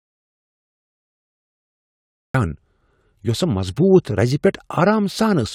perform حٲران یس مظبوط رزِ پیٹھ آرام سان ٲس